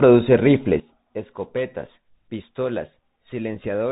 produce rifles, escopetas, pistolas, silenciadores